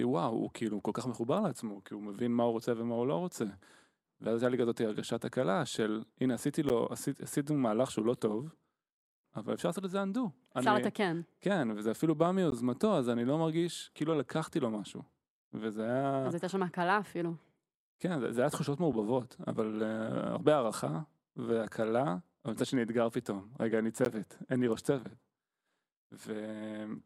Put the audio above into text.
וואו הוא כאילו כל כך מחובר לעצמו כי הוא מבין מה הוא רוצה ומה הוא לא רוצה. ואז הייתה לי כזאת הרגשת הקלה של הנה עשיתי לו עשית, עשינו מהלך שהוא לא טוב. אבל אפשר לעשות את זה undo. אפשר לתקן. כן וזה אפילו בא מיוזמתו אז אני לא מרגיש כאילו לקחתי לו משהו. וזה היה... אז הייתה שם הקלה אפילו. כן, זה היה תחושות מעובבות, אבל אה, הרבה הערכה והקלה, אבל מצד שני אתגר פתאום, רגע, אני צוות, אין לי ראש צוות.